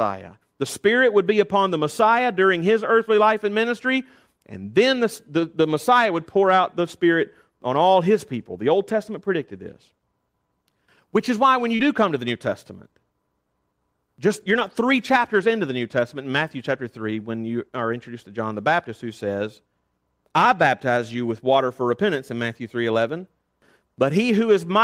Messiah. The Spirit would be upon the Messiah during his earthly life and ministry, and then the, the, the Messiah would pour out the Spirit on all his people. The Old Testament predicted this. Which is why when you do come to the New Testament, just you're not three chapters into the New Testament in Matthew chapter 3 when you are introduced to John the Baptist who says, "I baptize you with water for repentance" in Matthew 3:11, but he who is